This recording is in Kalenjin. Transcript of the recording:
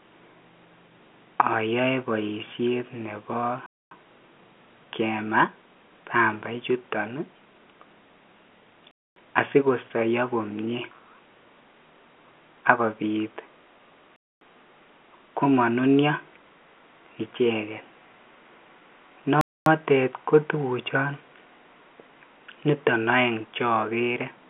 oyoe boishet nebo kema pamba ichuton asikosoyo komnye ak kobit komonunio icheket, notet ko tukuchon niton oeng chokere